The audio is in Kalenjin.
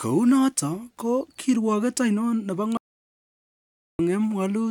"Kou noton ko kiruoget oinon nebo kong'em walutik?